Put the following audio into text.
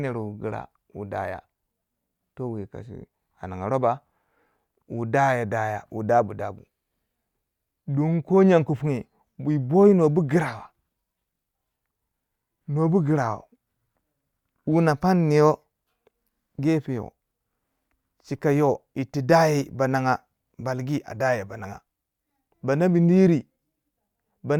ner wu gura wu daya towi kashi, a ninga ro ba wu daya daya wu dabu dabu don ko nyanku punye woyi nwo bu girawa nwo bu gira wu na panni yo gefe yo chika yo yir ti daya ba naga a balgi a daya ba ninga banabi ni yiri, ba